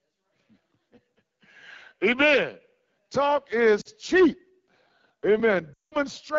Amen. Talk is cheap. Amen. Demonstration